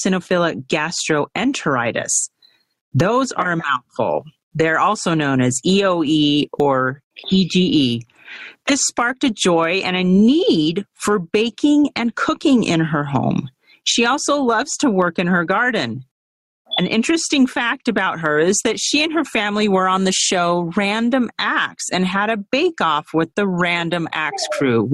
eosinophilic gastroenteritis. Those are a mouthful. They're also known as EOE or EGE. This sparked a joy and a need for baking and cooking in her home. She also loves to work in her garden. An interesting fact about her is that she and her family were on the show Random Acts and had a bake off with the Random Acts crew,